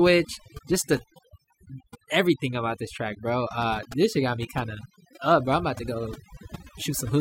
switch just the everything about this track bro uh this shit got me kind of up bro i'm about to go shoot some